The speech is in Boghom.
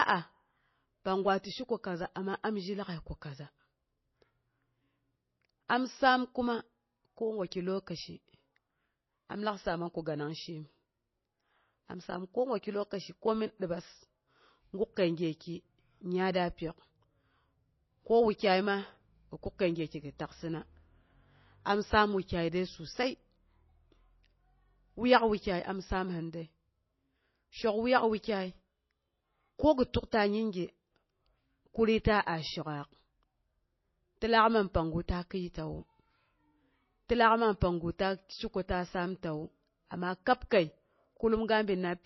aa pangngwa ti she ko kaza amma am zhe lagai ko kaza. Am saam kuma kogwali lokaci, am lak saamang ko ganang shiem. Am saam ko gwaki lokaci komin dəbas, guk kəi gyeki yaata pyok, ko wukyai ma gi kuku kəi gyeki gi taksɨna, am saam wukyai dəi susai, wuyak wukyai am saamsɨn dəi, shok, wuyak wukyau, ko gi tukta yinge kurii ta a shok'aak ti laak man pangu ta kiitawu. ti laak man pangu ta she ko ta saam tawu amma kab kəi, kullum ga bina